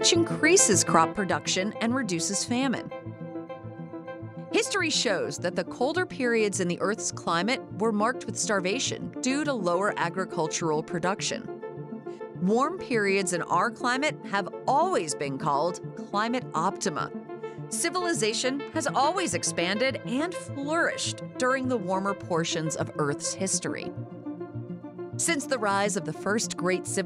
increases crop production and reduces famine. History shows that the colder periods in the Earth's climate were marked with starvation due to lower agricultural production. Warm periods in our climate have always been called climate optima. Civilization has always expanded and flourished during the warmer portions of Earth's history. Since the rise of the first great